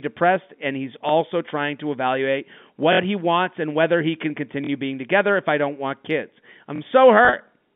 depressed, and he's also trying to evaluate what he wants and whether he can continue being together if I don't want kids. I'm so hurt